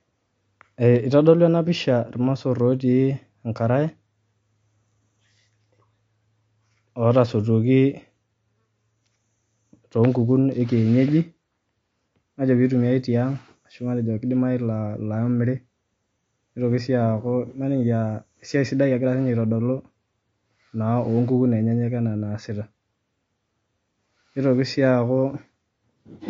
eitodolu ena pisha irmosor ooti enkarae ootasotuoki toonkukun ee kienyeji peeitumiai tiang' arashu mateo keidimayu ataa ilaamiri neitoki sii aaku esiai sidai ninye egira aitodolu naa oonkukun enyanak enaa enaasita neitoki sii aaku